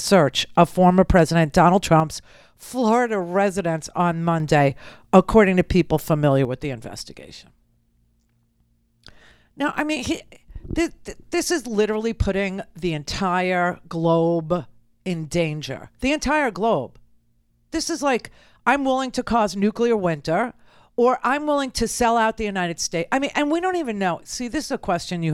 search of former President Donald Trump's Florida residence on Monday, according to people familiar with the investigation. Now, I mean, he, this, is literally putting the entire globe in danger. The entire globe. This is like, I'm willing to cause nuclear winter or I'm willing to sell out the United States. I mean, and we don't even know. See, this is a question you